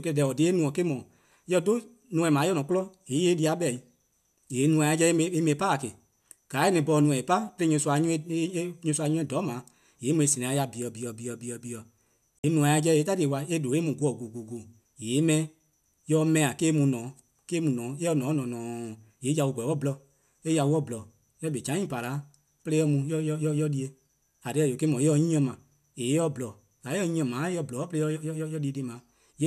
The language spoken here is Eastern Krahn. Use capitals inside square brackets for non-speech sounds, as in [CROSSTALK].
'wee', deh :eh :korn dhih en no-eh eh-: 'dhu, neme: :dao' :mor eh :ne 'kmo :yee' en se eh di 'beh-dih 'i, :yee' neme-a 'jeh [HESITATION] eh mu eh pa-a :ke. :ka neme :ne-eh 'po 'de [HESITATION] nyorsoa 'nyi-eh :dhororn' :dao' :yee' eh mu :dhehmeh'-dih :biin-dih :biin-dihihih:, :yee' neme-a 'jeh :dao' eh mu-eh-dih 'tali:, :yee' eh :due' eh mu :vorn vornorn: :yee' eh 'meh-'. :yee' :mor eh 'meh, :yee' 'do eh mu ne, eh mu ne, :mor eh :ne 'o :neeen: :yee' eh yau-a :korn on 'ye :bhlor, :mor eh yau :bhlor, eh 'kpa 'o :chea'en :pa 'da 'de eh mu [HESITATION] eh di-eh. :eh :korn dhih-eh 'wee', eh se 'nyne 'ble, :yee' :mor eh :bhlor, eh 'nyne eh 'ble-a :mor en :bhlor 'de eh di deh :dao'.